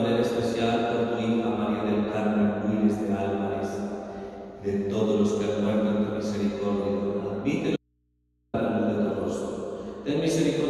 Ten misericordia